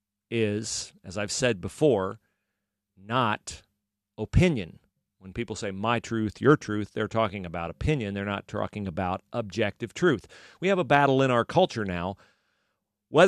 is, as I've said before, not opinion. When people say my truth, your truth, they're talking about opinion. They're not talking about objective truth. We have a battle in our culture now whether